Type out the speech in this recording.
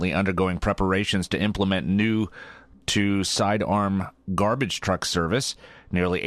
undergoing preparations to implement new to sidearm garbage truck service. Nearly